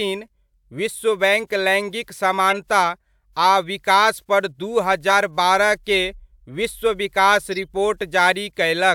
विश्वबैङ्क लैङ्गिक समानता आ विकासपर दू हजार बारह के विश्व विकास रिपोर्ट जारी कयलक।